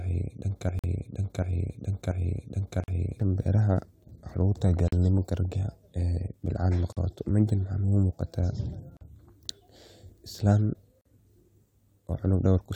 howshan beraha waxa logu talo galay nimanka raga ah, mejaan waxa noga muqataa islan oo cunug dabarka u